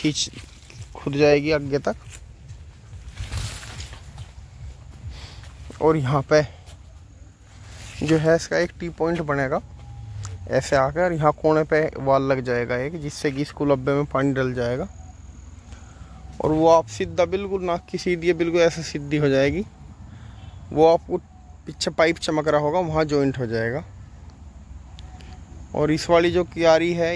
खींच खुद जाएगी आगे तक और यहाँ पे जो है इसका एक टी पॉइंट बनेगा ऐसे आकर और यहाँ कोने पे वाल लग जाएगा एक जिससे कि इसको लब्बे में पानी डल जाएगा और वो आप सीधा बिल्कुल नाक की सीधी है बिल्कुल ऐसे सीधी हो जाएगी वो आपको पीछे पाइप चमक रहा होगा वहाँ जॉइंट हो जाएगा और इस वाली जो क्यारी है